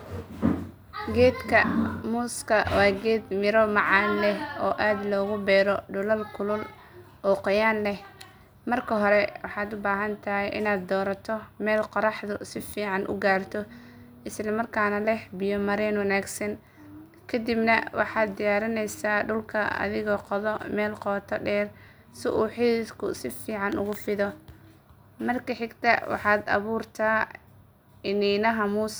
Geedka muska waa geed miro macaan leh oo aad loogu beero dhulal kulul oo qoyaan leh. Marka hore, waxaad u baahan tahay inaad doorato meel qoraxdu si fiican u gaarto isla markaana leh biyo mareen wanaagsan. Ka dibna waxaad diyaarinaysaa dhulka adigoo qoda meel qoto dheer si uu xididku si fiican ugu fido. Marka xigta, waxaad abuurtaa iniinaha muska